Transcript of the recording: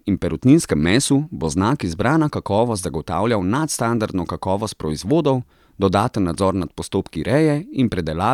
in perutninskem mesu bo znak izbrana kakovost zagotavljal nadstandardno kakovost proizvodov, dodaten nadzor nad postopki reje in predelave